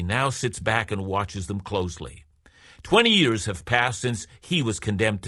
now sits back and watches them closely. Twenty years have passed since he was condemned to